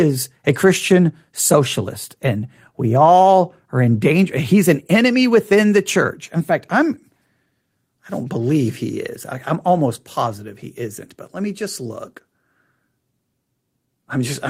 is a Christian socialist. And we all are in danger. He's an enemy within the church. In fact, I'm I don't believe he is. I, am almost positive he isn't, but let me just look. I'm just I'm